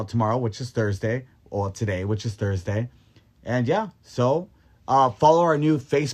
tomorrow, which is Thursday or today, which is Thursday. And yeah, so uh, follow our new Facebook